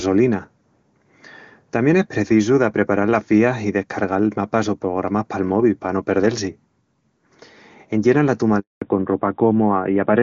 gasolina. Tamién es precisu d'apreparal las vías i descargal mapas o pogramas pal mobi pa no perdel-si. Enllena la tu maleta con ropa cómoa i